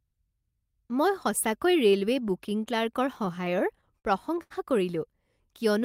মই সঁচাকৈ railway booking ক্লাৰ্কৰ সহায়ৰ প্ৰশংসা কৰিলো কিয়নো